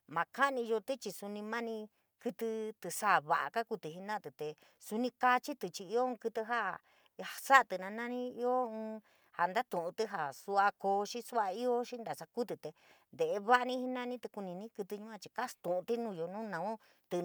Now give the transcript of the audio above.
maa ka'aniyotí, chii suni mani kítí tísaa va'a kuutí jena'atí tee suni kaachití, chii io in kítí jaa sa'atí jaa nani io íín jaa natu'utí jaa sua koo, xii sua ioo xii ntasakutítí tee va'ani jii na'ani tee kuunini kítí yua chii kastu'untí nuuyo nu naun